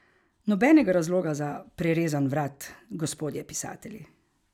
Nobenega razloga za prerezan vrat, gospodje pisatelji!